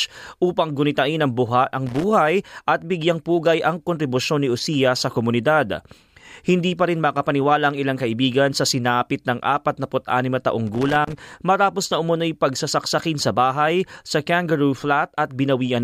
upang gunitain ang, buha ang buhay at bigyang pugay ang kontribusyon ni Osias sa komunidad. Hindi pa rin makapaniwala ang ilang kaibigan sa sinapit ng 46 taong gulang matapos na umunoy pagsasaksakin sa bahay sa Kangaroo Flat at binawian